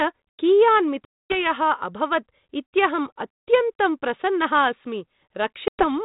कियान् मितव्ययः अभवत् इत्यहम् अत्यन्तं प्रसन्नः अस्मि रक्षितं